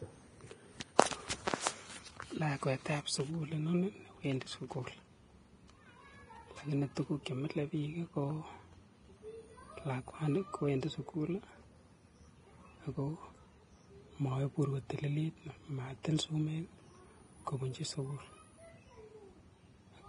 Lakwetab sukul inoni wendi sukul, alakini tuguk chemilen biik eng yu ko lakwani kowendi sukul ako maipuur kotililit, matil sumek kobunchi sukul.